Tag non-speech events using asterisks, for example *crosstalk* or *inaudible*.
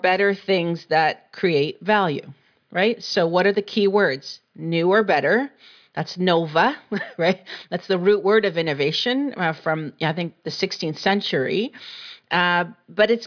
better things that create value right? So, what are the key words? New or better. That's nova, *laughs* right? That's the root word of innovation uh, from, I think, the 16th century. Uh, but it's